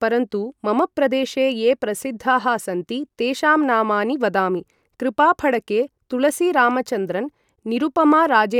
परन्तु मम प्रदेशे ये प्रसिद्धाः सन्ति तेषां नामानि वदामि कृपाफड्के, तुळसीरामचन्द्रन्, निरुपमाराजेन्द्रदम्पति